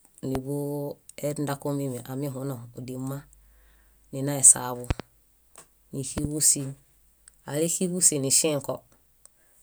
niḃundaku mími. Amihuneu, ódi mma, ninaesaḃu níxiġusii. Álexiġusii, niŝiẽko,